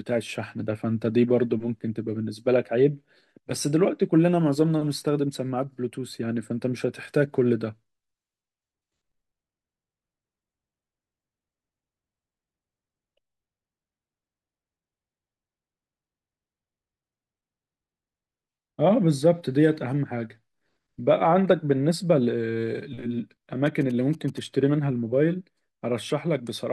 بتاع الشحن ده فأنت دي برضه ممكن تبقى بالنسبة لك عيب بس دلوقتي كلنا معظمنا بنستخدم سماعات بلوتوث يعني فأنت مش هتحتاج كل ده اه بالظبط ديت أهم حاجة بقى عندك بالنسبة ل- للأماكن اللي ممكن تشتري منها الموبايل أرشح لك بصراحة